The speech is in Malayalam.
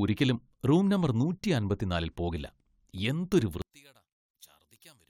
ഒരിക്കലും റൂം നമ്പർ നൂറ്റി അമ്പത്തി നാലിൽ പോകില്ല , എന്തൊരു വൃത്തികേടാ , ഛർദ്ദിക്കാൻ വരും.